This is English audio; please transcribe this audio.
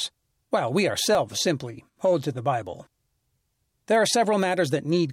while we ourselves simply hold to the Bible. There are several matters that need